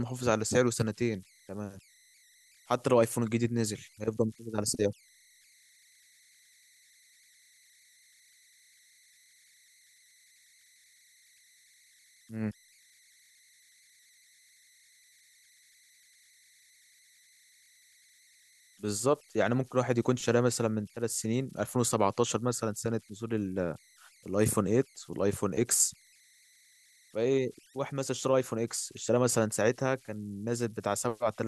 محافظ على سعره سنتين كمان حتى لو ايفون الجديد نزل هيفضل محافظ على سعره امم بالظبط يعني ممكن واحد يكون شاريه مثلا من ثلاث سنين 2017 مثلا سنه نزول ال- الايفون 8 والايفون اكس فايه واحد مثلا اشترى ايفون اكس اشتراه مثلا ساعتها كان نازل بتاع 7000